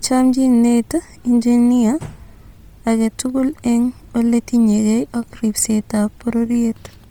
chomchinet engineer agetugul en oletinyegei ak ripseet ap pororyeet